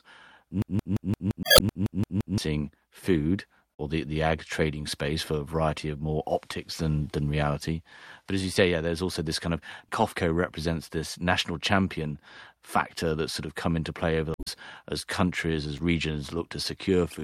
not financing food or the, the ag trading space for a variety of more optics than, than reality. But as you say, yeah, there's also this kind of COFCO represents this national champion factor that's sort of come into play over the as as countries as regions look to secure food